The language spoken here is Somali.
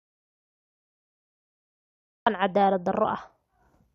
dhaqan cadaalad darro ah.